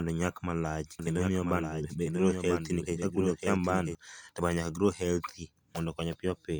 bando nyak malach kendo omiyo bando grow healthy nikech ka kudgi ok cham bando to bando nyaka grow healthy mondo okony piyo piyo